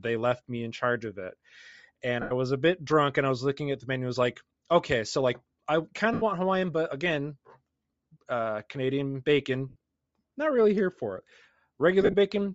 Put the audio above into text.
they left me in charge of it. And was a bit drunk, and I was looking at the menu. I was like, okay, so like I kind want Hawaiian, but again, uh, Canadian bacon, not really here for it. Regular bacon,